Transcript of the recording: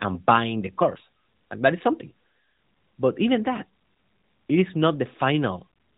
and buying the course. And that is something. But even that, it is not the final